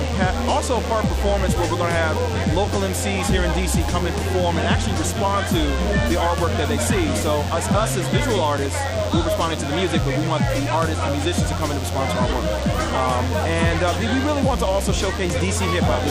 and also a part performance where we're going to have local MCs here in DC come and perform and actually respond to the artwork that they see. So us, us as visual artists, we're responding to the music, but we want the artists and musicians to come and respond to our work. Um, and uh, we really want to also showcase DC hip hop. There's